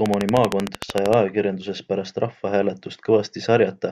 Roscommoni maakond sai ajakirjanduses pärast rahvahääletust kõvasti sarjata